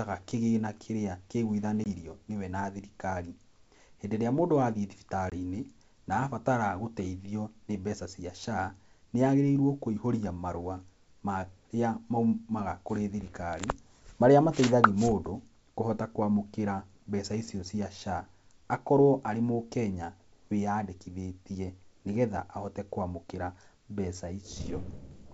kĩgĩna kĩrĩa kĩiguithanĩirio nĩ we na thirikari. Hĩndĩ ĩrĩa mũndũ athiĩ thibitarĩ-inĩ na abatara gũteithio nĩ mbeca cia SHA, nĩagĩrĩirwo kũihũria marũa marĩa moimaga kũrĩ thirikari, marĩa mateithagia mũndũ kũhota kũamũkĩra mbeca icio cia SHA, akorow arĩ mũkenya wĩ nyandĩkĩthĩte nĩgetha ahote kwamũkĩra mbeca icio.